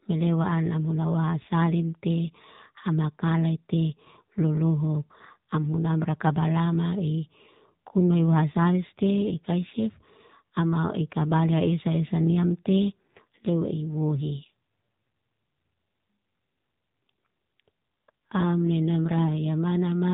melewa an am hunawa am salemte hamakala te lolohok. Am huna amra kabalama e, kunaiwa saleste ikai sef, ama ikabala esa esa niam te loy ibuhi. am ne namra ya mana ma